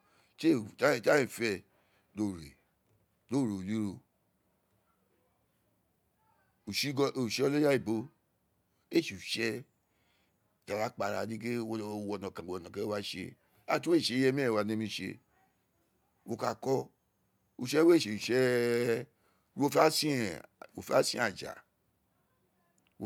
ti aa ee fe do re uli ra utse olaja oyibo ee tsi utse ti a wa kpa ara ni gingin uwo no̦ kai uwo no̦ kan owun te wa tse ira ti uwo we tsu ireye omiren ee ne mi tse wo ka ko̦ utse we ee tsi utse re di wo fe sin aja wo